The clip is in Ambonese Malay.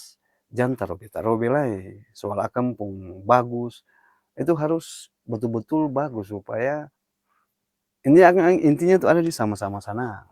jang tarobe-tarobe lae, soal akang pung bagus, itu harus betul-betul bagus supaya, inti nya akang inti nya tu ada di sama-sama sanang